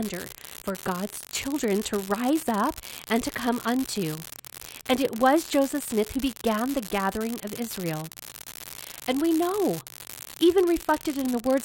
for God's children to rise up and to come unto. And it was Joseph Smith who began the gathering of Israel. And we know, even reflected in the words